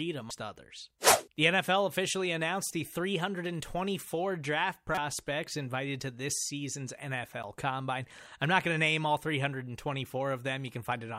Reid, amongst others. The NFL officially announced the 324 draft prospects invited to this season's NFL Combine. I'm not going to name all 324 of them. You can find it on